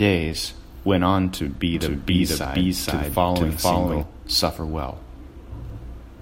Days" went on to be the B-side to the following single, "Suffer Well".